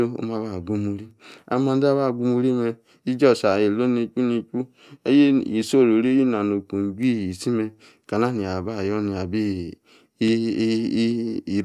oma gbamuri. Ali manzi aba gbamuri me̱ yi just ahi lo nechu nechu. Yi sirruri ena okpo juii isime̱ kana na ba yo̱ nia be